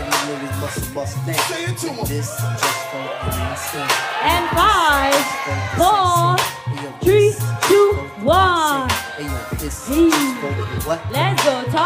of these niggas bustin' bustin' down. Say it to him. This is just for the And five, four, three, two, one. Hey, yo, this just for the Let's go, top